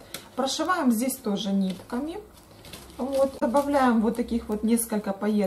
Прошиваем здесь тоже нитками. Вот. Добавляем вот таких вот несколько пайеток